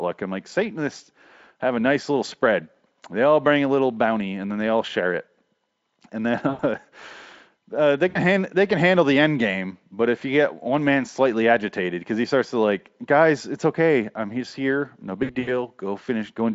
I'm like, Satanists have a nice little spread. They all bring a little bounty and then they all share it. And then uh, uh, they can hand, they can handle the end game, but if you get one man slightly agitated because he starts to like, guys, it's okay. I'm just here. No big deal. Go finish. Go